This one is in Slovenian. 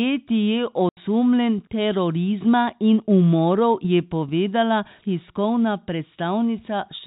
Prijeti je osumljen terorizma in umorov, je povedala tiskovna predstavnica